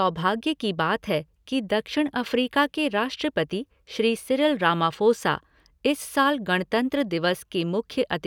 सौभाग्य की बात है कि दक्षिण अफ़्रीका के राष्ट्रपति श्री सिरिल रामाफ़ोसा, इस साल गणतंत्र दिवस के मुख्य